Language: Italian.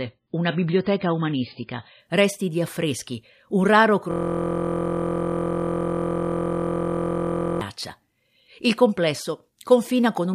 una biblioteca umanistica, resti di affreschi, un raro braccia. Il complesso confina con